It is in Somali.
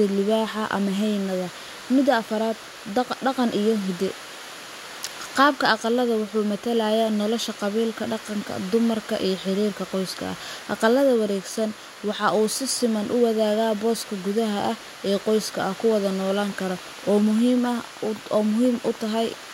libaaxa ama hey’ada. Midda afaraad: dhaqanka iyo gudaha aqalka. Wuxuu matalayaa nolosha qabiilka, dumarka, iyo xiriirka qoyska. Aqalada wareegsan waxa si siman u wadaaga booska gudaha ee qoyska, kuwaas oo wada noolaan karo. Waa muhiim u tahay